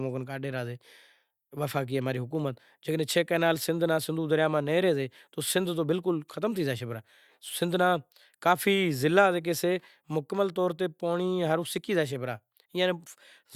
بیماریوں ناں روکنڑ ہاروں دنیا نیں کوشش کرنووی پڑشے۔ دنیا میں کرونا رے کرے معاشئ حالات